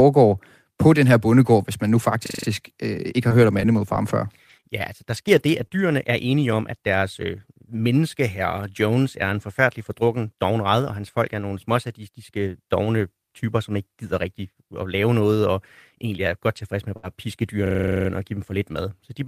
foregår på den her bondegård, hvis man nu faktisk øh, ikke har hørt om andet mod farm før? Ja, altså der sker det, at dyrene er enige om, at deres øh, menneskeherre. Jones er en forfærdelig fordrukken dognrad, og hans folk er nogle småsadistiske, dogne typer, som ikke gider rigtig at lave noget, og egentlig er godt tilfreds med bare at piske dyrene og give dem for lidt mad. Så de